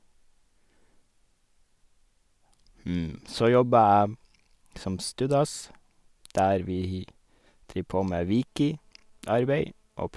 Hm, så jobber jeg som stud-ass, der vi driver på med wikiarbeid og